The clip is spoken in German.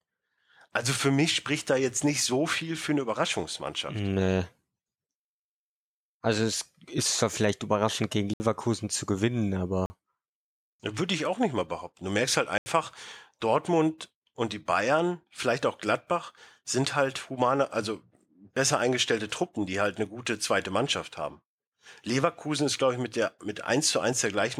Also für mich spricht da jetzt nicht so viel für eine Überraschungsmannschaft. Nee. Also es ist zwar vielleicht überraschend, gegen Leverkusen zu gewinnen, aber. Würde ich auch nicht mal behaupten. Du merkst halt einfach, Dortmund und die Bayern, vielleicht auch Gladbach, sind halt humane, also besser eingestellte Truppen, die halt eine gute zweite Mannschaft haben. Leverkusen ist, glaube ich, mit der, mit eins zu eins der gleichen